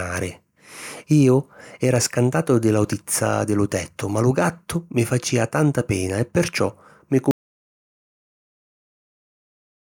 Iu era scantatu di l'autizza di lu tettu ma lu gattu mi facìa tanta pena e perciò mi Lu